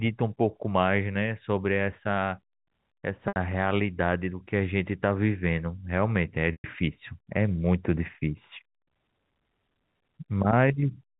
um pouco mais, né, sobre essa. essa realidade do que a gente está vivendo. Realmente é difícil, é muito difícil. Mas